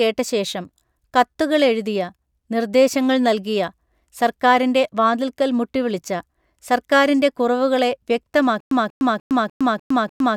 കേട്ടശേഷം കത്തുകളെഴുതിയ, നിർദ്ദേശങ്ങള്‍ നല്കിയ, സർക്കാരിന്റെ വാതിൽക്കൽ മുട്ടിവിളിച്ച, സർക്കാരിന്റെ കുറവുകളെ വ്യക്തമാക്കിയ